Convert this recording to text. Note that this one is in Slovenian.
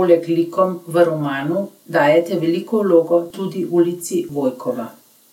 Poleg likom v romanu dajete veliko vlogo tudi ulici Vojkova.